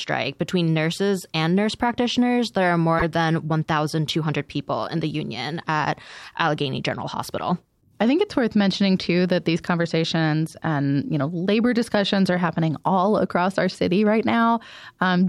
strike. Between nurses and nurse practitioners, there are more than 1,200 people in the union at Allegheny General Hospital. I think it's worth mentioning too that these conversations and you know labor discussions are happening all across our city right now. Um,